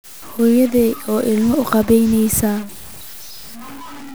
Hooyada oo ilmada ka qubanaysa